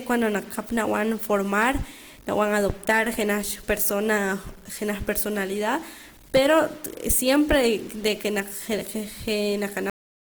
cuando naqap nab'an formar nab'an adoptar jenaj cha persona jenaj personalidad pero siempre de ke naq je' je' naqa'nam probar